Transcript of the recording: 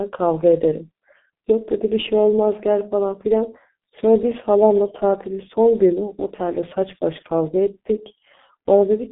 ben kavga ederim. Yok dedi bir şey olmaz gel falan filan. Sonra biz halamla tatili son günü otelde saç baş kavga ettik. Bana dedi